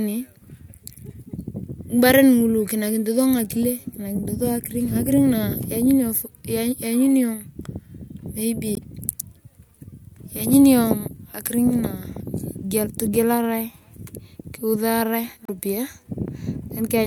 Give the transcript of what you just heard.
ngibaren ngulu kinakinito sua ngakile ka akiringi. Akiring ngina lanyuni. Yong maybe togielarae. kuhusarae ngaropiyae. anikeanyun